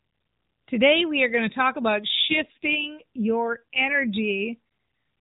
Today, we are going to talk about shifting your energy